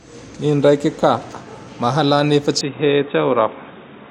Indray ka! Mahalany efatry hetsy eo raho.